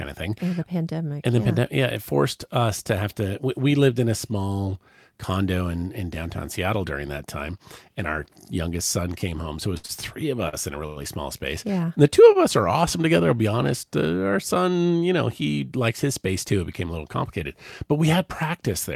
kind of thing. And the pandemic. And the yeah. pandemic. Yeah, it forced us to have to. We, we lived in a small condo in, in downtown Seattle during that time. And our youngest son came home. So it was three of us in a really small space. Yeah. And the two of us are awesome together. I'll be honest. Uh, our son, you know, he likes his space too. It became a little complicated, but we had practice there,